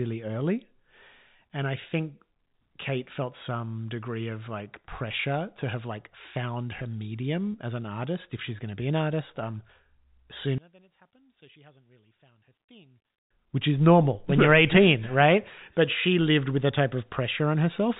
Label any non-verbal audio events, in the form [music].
really early. And I think Kate felt some degree of like pressure to have like found her medium as an artist, if she's going to be an artist, um, sooner than it's happened. So she hasn't really found her thing which is normal when you're [laughs] 18, right? But she lived with a type of pressure on herself